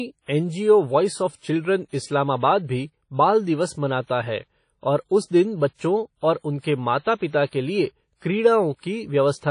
NGO voice of children Islamabad भी बाल दिवस मनाता है और उस दिन बच्चों और उनके माता पिता के लिए क्रीड़ाओं की व्यवस्था